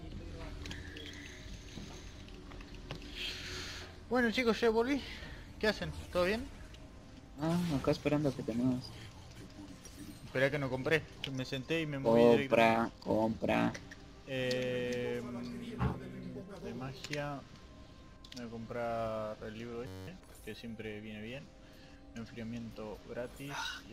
Bueno chicos, ya volví. ¿Qué hacen? ¿Todo bien? Ah, acá esperando que te muevas. Espera que no compré. Me senté y me moví Compra, compra. Eh, de magia. Voy a comprar el libro este que siempre viene bien. Enfriamiento gratis y